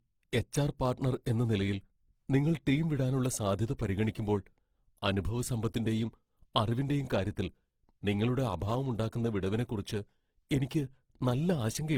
HR. Partner എന്ന നിലയിൽ, നിങ്ങൾ ടീം വിടാനുള്ള സാധ്യത പരിഗണിക്കുമ്പോൾ, അനുഭവസമ്പത്തിന്റെയും അറിവിന്റെയും കാര്യത്തിൽ നിങ്ങളുടെ അഭാവം ഉണ്ടാക്കുന്ന വിടവിനെക്കുറിച്ച് എനിക്ക് നല്ല ആശങ്കയുണ്ട്.